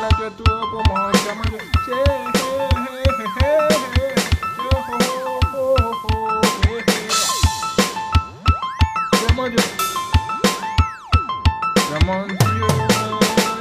Yeah.